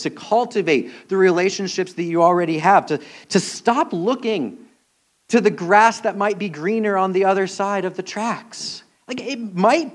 to cultivate the relationships that you already have, to, to stop looking to the grass that might be greener on the other side of the tracks. Like it might